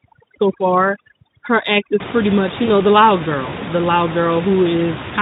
so far. Her act is pretty much, you know, the loud girl, the loud girl who is kind